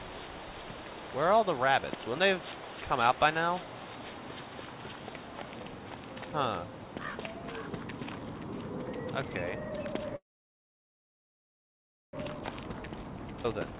Where are all the rabbits? Wouldn't they have come out by now? Huh. Okay. then.